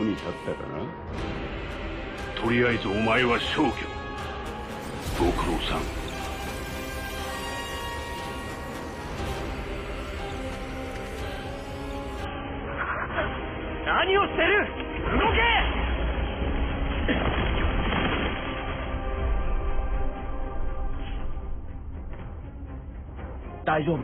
に立ったかなとりあえずお前は消去ご苦労さん何をしてる動け大丈夫